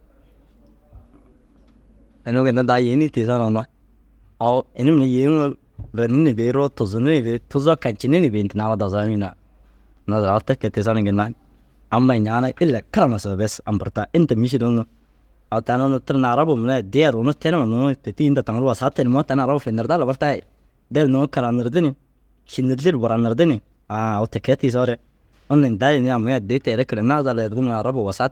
inuu ginna daa yêniisoo na ginna au ini mire yêeniŋoo renne na bêyi, roo tuzunne na bêyi. Tuzoo kancinne na bêyi tinai amma dazaga miinaa. Naazire au te kee tiisoo na ginna amai ŋaana ille kara suma bes amburtaa. Inta mîšil unnu au tani unnu tir ni arabuu mire addii ai ruuni tenuma unnu pêti inta taŋu ru wasaa tenimmoo tani finirdaa labar tayi. Der nuŋu karanirdi ni šinirde ru buranirdi ni aa au ti kee tiisoore unnu indai ini amii addii teere kirennaa zal ereim ni arabuu